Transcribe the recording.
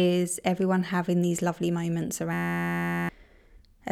is everyone having these lovely moments around As